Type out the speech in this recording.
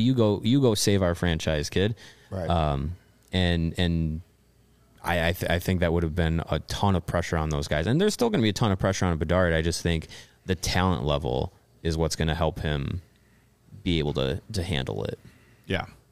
You go, you go save our franchise, kid. Right. Um, and and I I, th- I think that would have been a ton of pressure on those guys, and there's still going to be a ton of pressure on Bedard. I just think the talent level is what's going to help him be able to to handle it. Yeah.